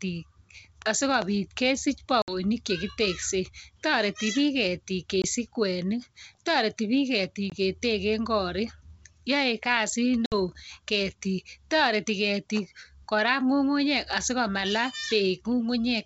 asikobit kesich baoinik chekitekse, toreti bik ketik kesich kwenik, toreti bik ketik keteke korik. yae kasiit neo ketik. toreti ketik kora ng'ung'unyek asikomalaa peek ng'ung'unyek